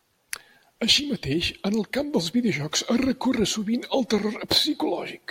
Així mateix, en el camp dels videojocs es recorre sovint al terror psicològic.